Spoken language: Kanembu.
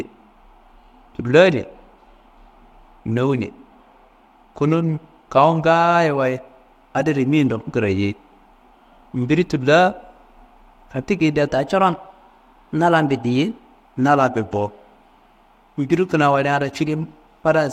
tullo adi nowune kunu n kawu n ngaayo waye adi rimi ye, ndoku kiraye ye. Mbiri tulla kattti kendea ta coron na lan be die, na lan mbe bo, mbiri kuna woliana cilim fadan